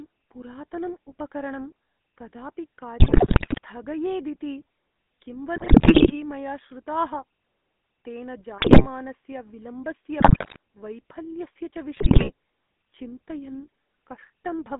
पुरातनम् उपकरणं कदापि कार्यं स्थगयेदिति किंवदन्तीः मया श्रुताः। तेन जायमानस्य विलम्बस्य, वैफल्यस्य च विषये चिन्तयन् कष्टं